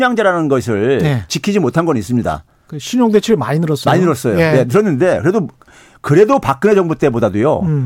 총량제라는 것을 예. 지키지 못한 건 있습니다. 그 신용대출 많이 늘었어요. 많이 늘었어요. 예. 네, 늘었는데 그래도 그래도 박근혜 정부 때보다도요 음.